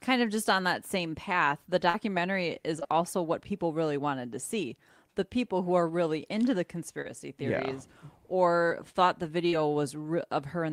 Kind of just on that same path, the documentary is also what people really wanted to see the people who are really into the conspiracy theories yeah. or thought the video was re- of her in